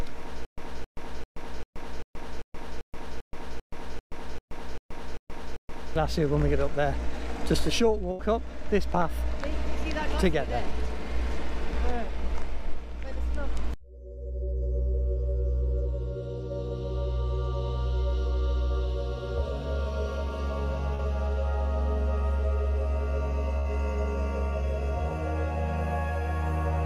glacier when we get up there just a short walk up this path to get there